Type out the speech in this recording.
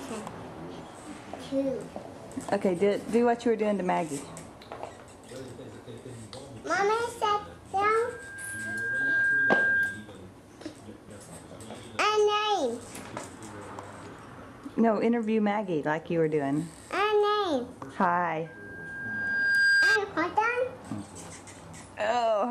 Two. Okay, do, do what you were doing to Maggie. Mommy said. A name. No, interview Maggie like you were doing. A name. Hi. i hot Oh,